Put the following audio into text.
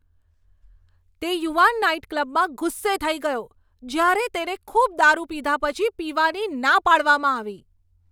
તે યુવાન નાઇટક્લબમાં ગુસ્સે થઈ ગયો જ્યારે તેને ખૂબ દારૂ પીધા પછી પીવાની ના પાડવામાં આવી.